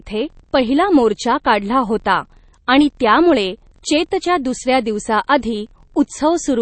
येथे पहिला मोर्चा काढला होता आणि त्यामुळे चेतच्या दुसऱ्या दिवसाआधी उत्सव सुरू